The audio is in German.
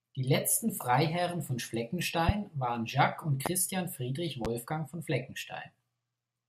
Die letzten Freiherren von Fleckenstein waren Jacques und Christian Friedrich Wolfgang von Fleckenstein.